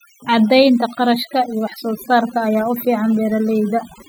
Cadaynta kharashka iyo wax soo saarka ayaa u fiican beeralayda.